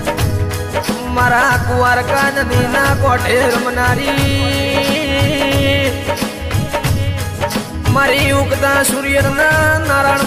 મારા કુવારકા નદીના કોઠે રમનારી મારી ઉગતા સૂર્યના નારાયણનો